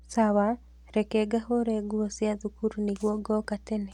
sawa, reke ngahũre nguo cia thukuru nĩguo ngoka tene